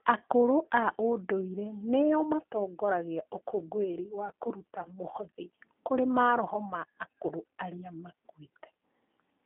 Akũrũ a ũndũire nĩo matongoragia ũkũngũĩri wa kũruta mũhothi kũrĩ maroho ma akũrũ arĩa makuĩte.